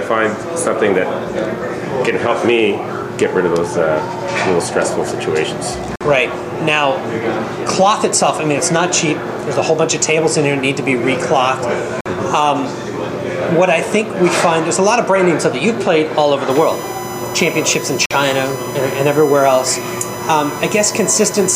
I find something that can help me get rid of those. Uh, little stressful situations. Right. Now, cloth itself, I mean, it's not cheap. There's a whole bunch of tables in here that need to be reclothed. Um, what I think we find, there's a lot of brand names that you've played all over the world, championships in China and, and everywhere else. Um, I guess consistency